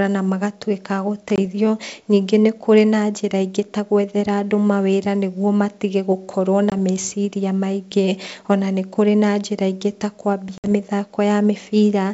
namagatuĩka a gũteithio ningĩ nĩkũrĩ na njĩra ingĩ ta gwethera andũ mawĩra nĩguo matige gũkorwo na meciria maingĩ. Ona nĩkũrĩ na njĩra ingĩ ta kwambia mĩthako ya mĩbira,